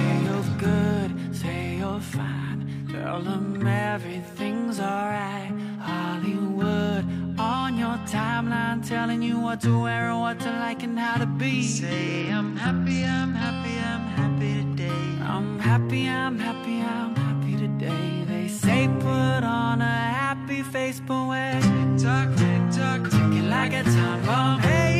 everything's alright Hollywood on your timeline Telling you what to wear and what to like and how to be Say I'm happy, I'm happy, I'm happy today I'm happy, I'm happy, I'm happy today They say put on a happy face but when TikTok, TikTok, tick like a time bomb Hey